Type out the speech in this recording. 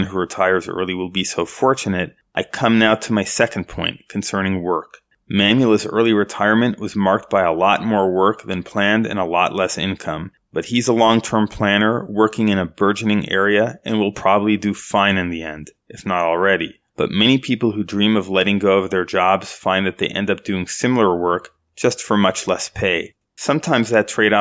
who retires early will be so fortunate, I come now to my second point concerning work. Mamula's early retirement was marked by a lot more work than planned and a lot less income, but he's a long term planner working in a burgeoning area and will probably do fine in the end, if not already but many people who dream of letting go of their jobs find that they end up doing similar work just for much less pay. Sometimes that trade